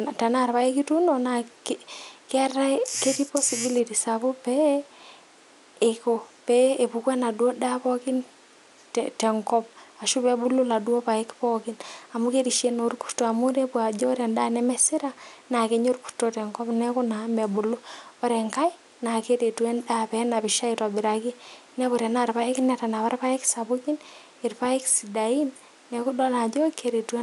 tenaa irpaek ituuno naa keetae, ketii possibility sapuk pee eiko, pee epuku enaduo daa pookin tenkop ashu peebulu iladuo paek pookin amu kerishie naa orkurto amu inepu ajo ore endaa nemesira kenya orkurto tenkop neeku mebulu. Ore enkae naa keret endaa peenapisho aitobiraki. Inepu tenakata irpaek ootanapa irpaek sapukin, irpaek sidain neeku idol ajo keretu